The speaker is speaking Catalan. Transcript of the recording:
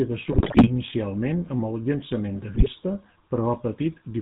de sortir inicialment amb el llançament de Vista però ha patit